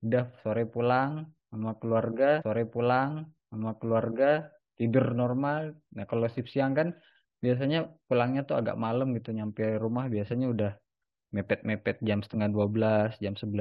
udah sore pulang sama keluarga, tidur normal. Nah, kalau shift siang kan biasanya pulangnya tuh agak malam gitu nyampe rumah biasanya udah mepet-mepet jam setengah 12, jam 11